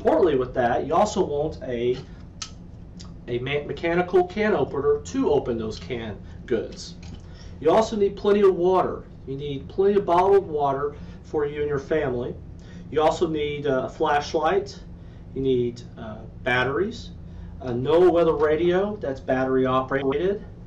importantly with that, you also want a a mechanical can opener to open those canned goods. You also need plenty of water. You need plenty of bottled water for you and your family. You also need uh, a flashlight. You need uh, batteries. A NOAA weather radio that's battery operated.